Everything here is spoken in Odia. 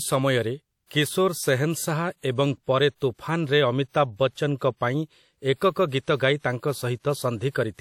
ସମୟରେ, କିଶୋର୍ 'ଶେହେନ୍‌ଶାହ' ଏବଂ ପରେ 'ତୁଫାନ୍'ରେ ଅମିତାଭ୍ ବଚ୍ଚନ୍‌ଙ୍କ ପାଇଁ ଏକକ ଗୀତ ଗାଇ ତାଙ୍କ ସହିତ ସନ୍ଧି କରିଥିଲେ